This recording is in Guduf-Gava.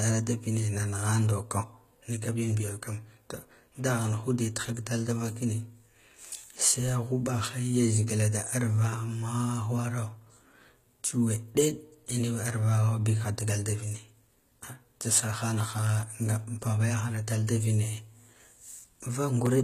da vine na nighan do ko nika bn biya kam to dagahn ha uda tiha ka dal davakine se ghubahe yazgila da arva mawharo tsuwe ɗed ina nava arvagho bikha digal da vine ah tsa sahanaha baba yahana dalda vine vakng ina